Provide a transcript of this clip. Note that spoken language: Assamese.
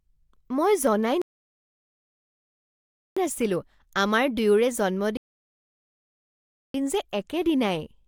মই জনাই নাছিলোঁ আমাৰ দুয়োৰে জন্মদিন যে একেদিনাই!